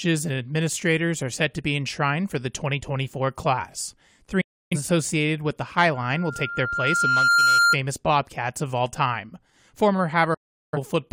and administrators are set to be enshrined for the 2024 class. Three associated with the Highline will take their place amongst the most famous Bobcats of all time. Former Havre football